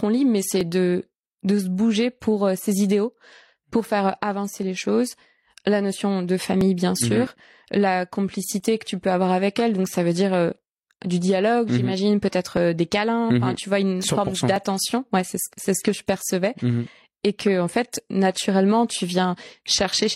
libre, mais c'est de, de se bouger pour euh, ses idéaux, pour faire avancer les choses, la notion de famille bien mmh sûr, la complicité que tu peux avoir avec elle, donc ça veut dire du dialogue, j'imagine, peut-être des câlins, tu vois, une forme d'attention, ouais, c'est ce, ce que je percevais et que en fait naturellement tu viens chercher chez